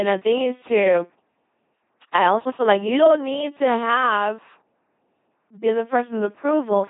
the thing is, too, I also feel like you don't need to have the other person's approval